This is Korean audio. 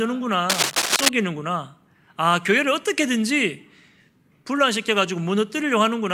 흔드는구나, 속이는구나. 아, 교회를 어떻게든지 분란시켜가지고 무너뜨리려 하는구나.